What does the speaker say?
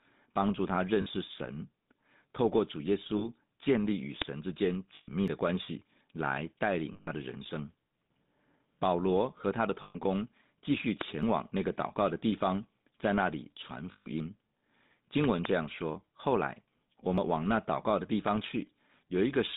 帮助他认识神，透过主耶稣建立与神之间紧密的关系，来带领的人生。保罗和他的同工继续前往那个祷告的地方，在那里传音。经文这样说：“后来，我们往那祷告的地方去，有一个